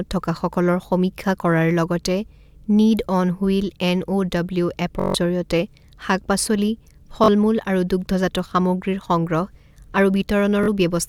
থকাসকলৰ সমীক্ষা কৰাৰ লগতে need on wheel N O W এপৰ জৰিয়তে শাক পাচলি, ফল মূল আৰু দুগ্ধজাত সামগ্ৰীৰ সংগ্ৰহ আৰু বিতৰণৰো ব্যৱস্থা